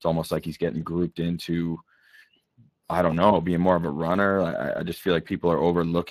It's almost like he's getting grouped into, I don't know, being more of a runner. I, I just feel like people are overlooking